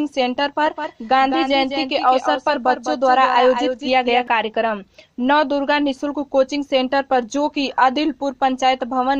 centre पर गांधी जयंती के अवसर पर बच्चों द्वारा आयोजित किया गया कार्यक्रम नौ दुर्गा निशुल्क कोचिंग सेंटर पर जो कि अदिलपुर पंचायत भवन